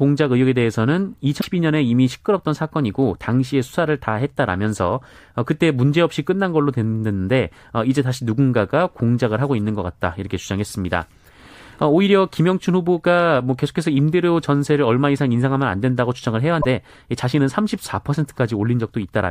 공작 의혹에 대해서는 2012년에 이미 시끄럽던 사건이고 당시에 수사를 다 했다라면서 어, 그때 문제없이 끝난 걸로 됐는데 어, 이제 다시 누군가가 공작을 하고 있는 것 같다 이렇게 주장했습니다. 어, 오히려 김영춘 후보가 뭐 계속해서 임대료 전세를 얼마 이상 인상하면 안 된다고 주장을 해왔는데 자신은 34%까지 올린 적도